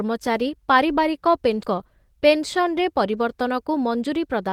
କର୍ମଚାରୀ ପାରିବାରିକ ପେନ୍ସନଧାରୀଙ୍କ ପେନ୍ସନରେ ପରିବର୍ତ୍ତନକୁ ମଞ୍ଜୁରି ପ୍ରଦାନ